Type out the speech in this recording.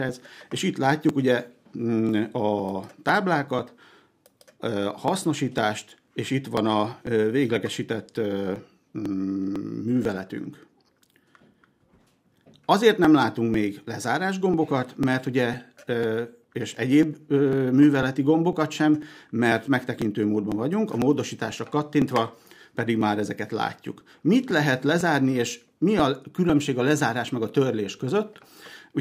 és itt látjuk ugye mm, a táblákat, a hasznosítást, és itt van a véglegesített mm, műveletünk. Azért nem látunk még lezárás gombokat, mert ugye és egyéb műveleti gombokat sem, mert megtekintő módban vagyunk, a módosításra kattintva pedig már ezeket látjuk. Mit lehet lezárni, és mi a különbség a lezárás meg a törlés között?